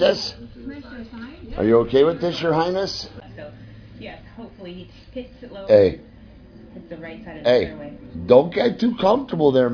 this? Are you okay with this, Your Highness? So, yes, hopefully he hits it low. Hey. It's the right side of the hey, Don't get too comfortable there,